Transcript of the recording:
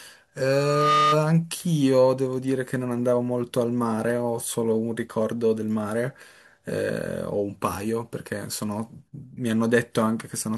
Eh, anch'io devo dire che non andavo molto al mare, ho solo un ricordo del mare, eh, o un paio, perché sono- mi hanno detto anche che sono